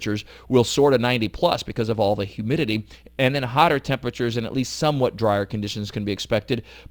will soar to 90 plus because of all the humidity. And then hotter temperatures and at least somewhat drier conditions can be expected